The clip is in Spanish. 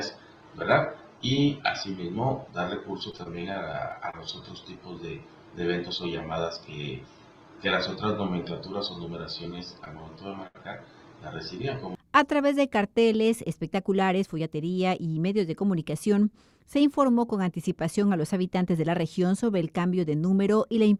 ¿verdad? Y asimismo dar recurso también a, los otros tipos de, eventos o llamadas que, que las otras nomenclaturas o numeraciones al momento de marcar la recibían a través de carteles, espectaculares, follatería y medios de comunicación, se informó con anticipación a los habitantes de la región sobre el cambio de número y la